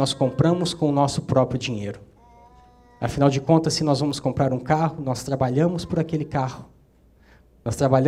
nós compramos com o nosso próprio dinheiro. Afinal de contas, se nós vamos comprar um carro, nós trabalhamos por aquele carro. Nós trabalhamos